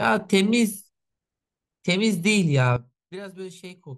Ya temiz Temiz değil ya. Biraz böyle şey